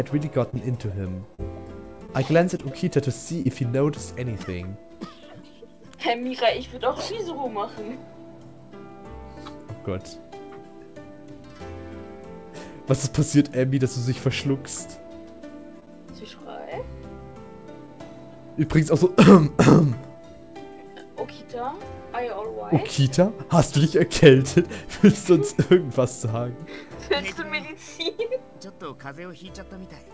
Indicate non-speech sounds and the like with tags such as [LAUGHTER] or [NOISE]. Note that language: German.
had really gotten into him. I glanced at Okita to see if he noticed anything. Herr Mira, ich würde auch Shizuru machen. Gott. Was ist passiert, Abby, dass du sich verschluckst? Sie schreit. Übrigens auch so. [CLEARS THROAT] Okita, Are you alright. Okita, hast du dich erkältet? Willst du uns irgendwas sagen? Willst du Medizin?